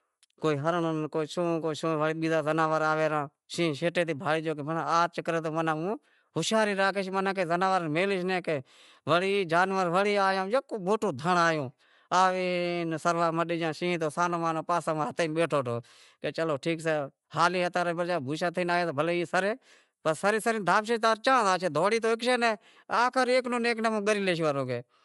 کوئی ہرنڑ، کوئی سوں کوئی بیزا زناور آویں رہیاایئں شیٹے تاں ہوں ماناں ہوشیاری راکھیش ماں زناور میلیہیس کہ جانور وڑے آیا کہ یکو موٹودہنڑ سرواں آہے کہ شینہں پاسے ماہ بیٹھو ہتو، چلو ٹھیک سئے۔ ہاز بھلے ای سریں سرے سرے دھاپنشے تو تو چا دہوڑی تو شگھشیں نیں پسے ایک نی ایک نوں ہوں دہری لیش پرہو۔